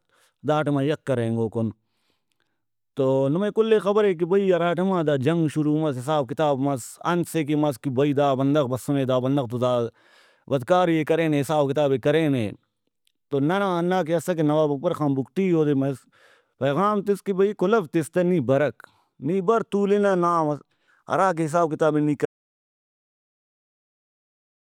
دا ٹائما یکہ رہینگوکُن تو نمے کلے خبرے کہ بھئی ہرا ٹائما دا جنگ شروع مس حساب کتاب مس انت سے کہ مس کہ بھئی دا بندغ بسُنے دا بندغ تو دا بدکاری ئے کرینے حساب کتابے کرینے تو نن ہنا کہ اسکہ نواب اکبر خان بُگٹی اودے پیغام تس کہ بھئی کُلو تس تہ نی برَک نی بر تُولنہ نا ہراکہ حساب کتابے نی